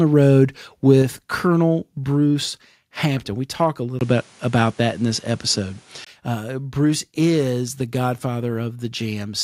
the road with Colonel Bruce Hampton. We talk a little bit about that in this episode. Uh, Bruce is the godfather of the jam